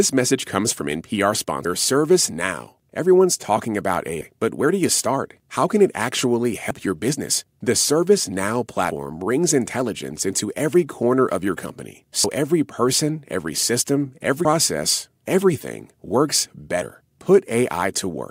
This message comes from NPR sponsor ServiceNow. Everyone's talking about AI, but where do you start? How can it actually help your business? The ServiceNow platform brings intelligence into every corner of your company. So every person, every system, every process, everything works better. Put AI to work.